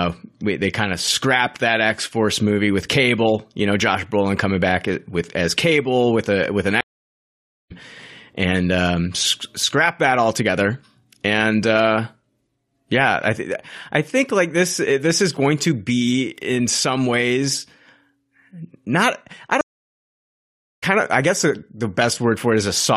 we, they kind of scrapped that X Force movie with Cable. You know, Josh Brolin coming back with as Cable with a with an X and um, scrap that all together. And uh, yeah, I th- I think like this this is going to be in some ways not I don't kind of I guess a, the best word for it is a